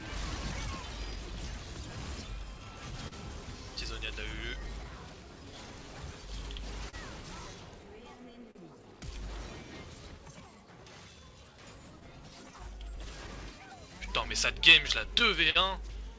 mais cette game, je la 2v1. Voilà, hein.